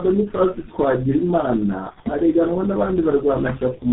Boniface Twagirimana areganwa n’abandi barwanashyaka